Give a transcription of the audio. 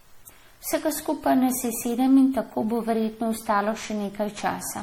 Vsega skupaj nas je sedem in tako bo verjetno ostalo še nekaj časa.